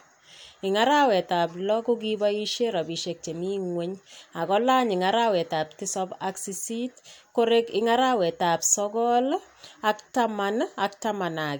eng arawet ab loo kokibaishe che mii ngweny ago lany eng arawet ab tisap ak sisit koreg eng arawet ab sogol ak taman ak taman ak